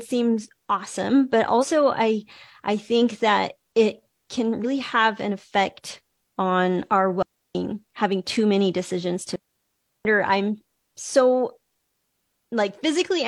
seems awesome but also i i think that it can really have an effect on our well-being having too many decisions to wonder i'm so like physically